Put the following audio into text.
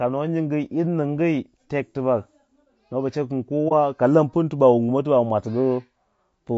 ka no nyingi yir ningi tek tibak nuwa ba chekin kowa kala pinu tibak wundu mou tibak ma mwatugu